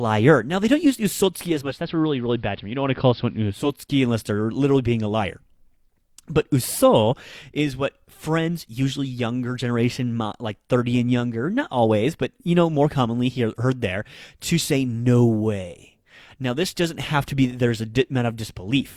liar. Now, they don't use usotski as much. That's really, really bad me. You don't want to call someone usotski unless they're literally being a liar. But uso is what friends, usually younger generation, like 30 and younger, not always, but you know, more commonly hear heard there, to say no way. Now, this doesn't have to be that there's a amount of disbelief.